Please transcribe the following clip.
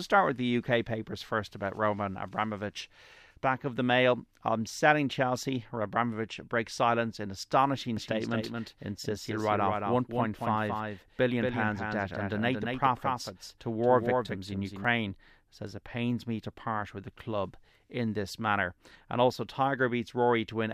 start with the UK papers first about Roman Abramovich Abramovich. Back of the mail, I'm selling Chelsea. Abramovich breaks silence in astonishing statement, insists he'll write off 1.5 billion pounds of debt and donate the profits to war victims in Ukraine. Says it pains me to part with the club in this manner. And also, Tiger beats Rory to win